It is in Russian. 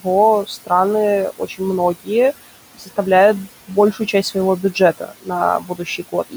чего страны, очень многие, составляют большую часть своего бюджета на будущий год.